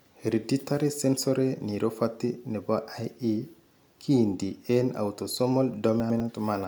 Hereditay sensory neuropathy nebo IE kiinti en autosomal dominant manner.